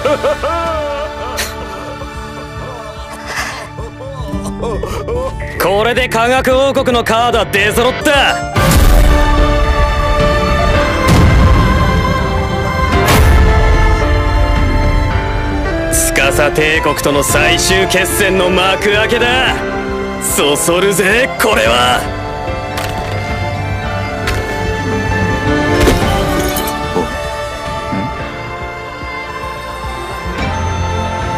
これで科学王国のカードは出揃った司帝国との最終決戦の幕開けだそそるぜこれは